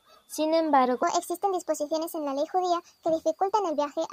Sin embargo, existen disposiciones en la ley judía que dificultan el viaje